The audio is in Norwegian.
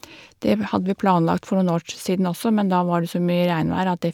Det hadde vi planlagt for noen år siden også, men da var det så mye regnvær at det